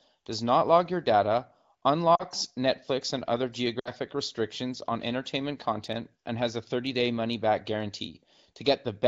does not log your data, unlocks Netflix and other geographic restrictions on entertainment content, and has a 30 day money back guarantee. To get the